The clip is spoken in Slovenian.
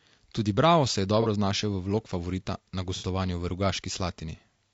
Tudi Bravo se je dobro znašel v vlog favorita na gostovanju v Rogaški Slatini.